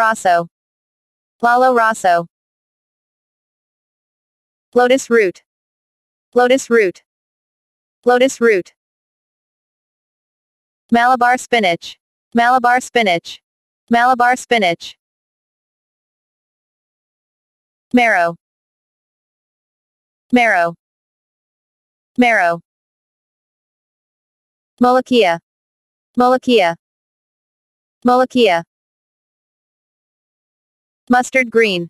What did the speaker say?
rosso lollo rosso lotus root Lotus root. Lotus root. Malabar spinach. Malabar spinach. Malabar spinach. Marrow. Marrow. Marrow. Molokia, Molokia, Molokia, Mustard green.